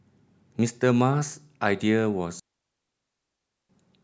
Mister Musk's idea was